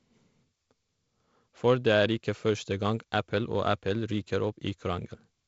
For det er ikke første gang Apple og Apple ryker opp i krangel.